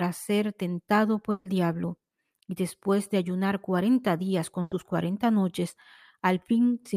ser tentado por el diablo, y después de ayunar cuarenta días con sus cuarenta noches, al fin